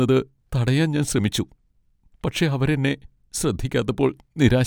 തടയാൻ ഞാൻ ശ്രമിച്ചു, പക്ഷേ അവര് എന്നെ ശ്രദ്ധിക്കാത്തപ്പോൾ നിരാശ